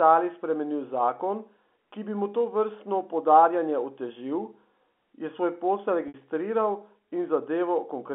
Italiji spremenil zakon, ki bi mu tovrstno podarjanje otežil, je svoj posel registriral in zadevo